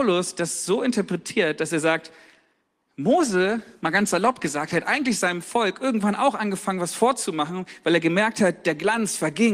Paulus das so interpretiert, dass er sagt, Mose, mal ganz salopp gesagt, hat eigentlich seinem Volk irgendwann auch angefangen, was vorzumachen, weil er gemerkt hat, der Glanz verging.